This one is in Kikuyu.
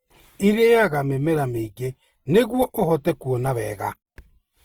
Iriaga mĩmera mĩingĩ nĩguo ũhote kuona wega.